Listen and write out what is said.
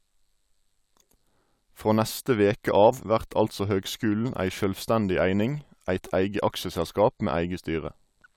Frå neste veke av vert altså høgskulen ei sjølvstendig eining, eit eige aksjeselskap med eige styre.